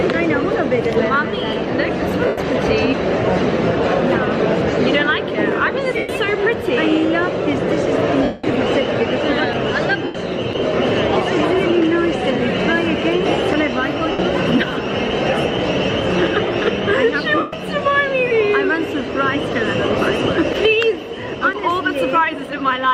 my